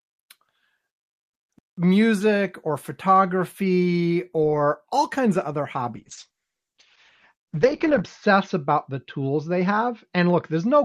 music or photography or all kinds of other hobbies they can obsess about the tools they have and look there's no